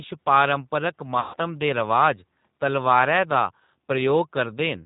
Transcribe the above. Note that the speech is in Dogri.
किश पारंपरक मातम दे रवाज, तलवारै दा प्रयोग करदे न।